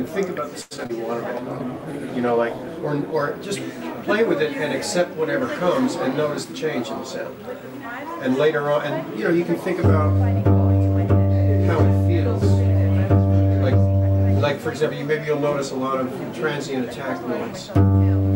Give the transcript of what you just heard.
and think about the sound you want to You know, like, or, or just play with it and accept whatever comes and notice the change in the sound. And later on, and you know, you can think about how it feels. Like, like for example, you, maybe you'll notice a lot of transient attack noise. Or